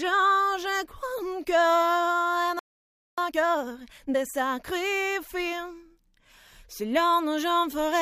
je crois que un cœur des sacrifices. Si l'on j'en ferait,